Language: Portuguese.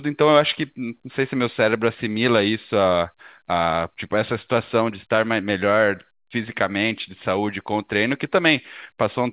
Então eu acho que não sei se meu cérebro assimila isso a, a tipo essa situação de estar mai- melhor fisicamente, de saúde com o treino, que também passou um